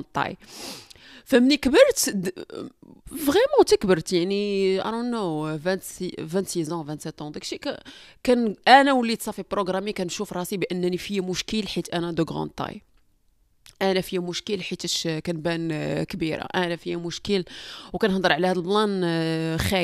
طاي فمني كبرت فريمون تكبرت يعني اي دون نو 26 زون 27 داكشي كان انا وليت صافي بروغرامي كنشوف راسي بانني في مشكل حيت انا دو غران تاي انا فيا مشكل حيتاش كنبان آه، كبيره انا فيا مشكل وكنهضر على هذا البلان آه، خايب